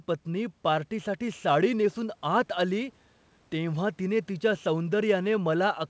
पत्नी पार्टीसाठी साडी नेसून आत आली तेव्हा तिने तिच्या सौंदर्याने मला